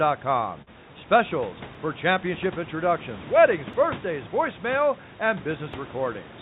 brucebuffer.com. Specials for championship introductions, weddings, birthdays, voicemail, and business recordings.